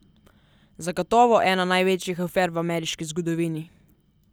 Zagotovo ena največjih afer v ameriški zgodovini.